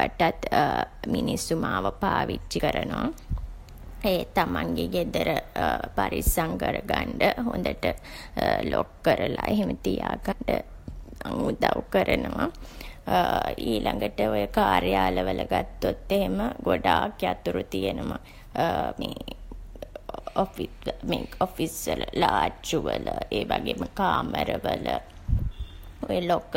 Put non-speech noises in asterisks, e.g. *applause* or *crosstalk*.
ඒවටත් *hesitation* මිනිස්සු මාව පාවිච්චි කරනවා. ඒ තමන්ගේ ගෙදර *hesitation* පරිස්සම් කරගන්ඩ හොඳට ලොක් කරලා එහෙම තියා ගන්ඩ මම උදව් කරනවා. *hesitation* ඊළඟට ඔය කාර්යාලවල ගත්තොත් එහෙම ගොඩාක් යතුරු තියනවා. මේ ඔෆිස් වල ලාච්චුවල, ඒ වගේම කාමර වල, ඔය ලොකර්